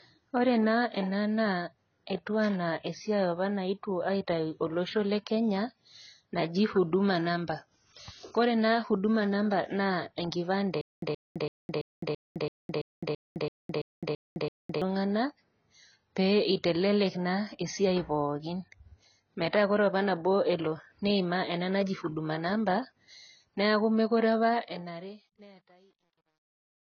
Ore naa ena naa esiai opa naetuo aitayu olosho le Kenya naji Huduma namba. Kore ena Huduma namba naa enkipande iltung'ana pee eitelelek naa esiai pookin. Metaa ore opa nelo neima ena naji Huduma namba neaku menare opa neatai inkipandeni